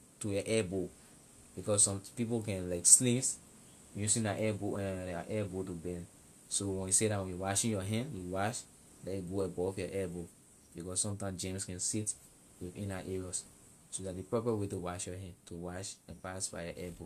to your elbow because some people can like sneeze using la elbow and la elbow can bend so when you say that you washing your hand you wash let a go above your elbow because sometime gems can sit within la area so la ley proper way to wash your hand to wash and pass by your elbow.